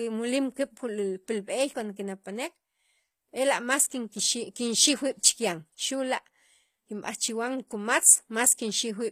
kimulum pu pil kiib' cuando kinapanek ela' mas kinkixib' kinxij wiib' chikyan xula' kinb'aj chiwan kumatz mas kinxij wiib'